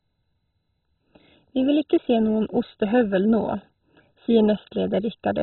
- Vi vil ikke se noen ostehøvel nå , sier nestleder Richard